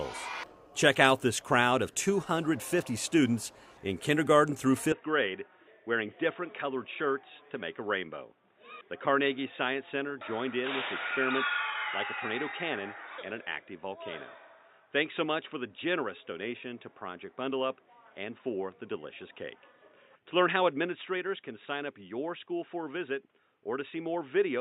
Check out this crowd of 250 students in kindergarten through fifth grade wearing different colored shirts to make a rainbow. The Carnegie Science Center joined in with experiments like a tornado cannon and an active volcano. Thanks so much for the generous donation to Project Bundle Up and for the delicious cake. To learn how administrators can sign up your school for a visit, or to see more video